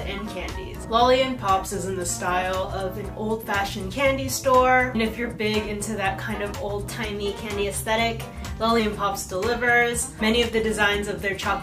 and candies. Lolli and Pops is in the style of an old-fashioned candy store, and if you're big into that kind of old-timey candy aesthetic, and Pops delivers. Many of the designs of their chocolates